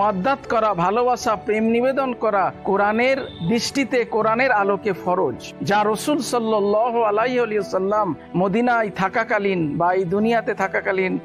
মোয়াদ্দাত করা ভালোবাসা প্রেম নিবেদন করা কোরআনের দৃষ্টিতে কোরআনের আলোকে ফরজ যা রসুল সাল্লাহ আলাইহসাল্লাম মদিনায় থাকাকালীন বা এই দুনিয়াতে থাকাকালীন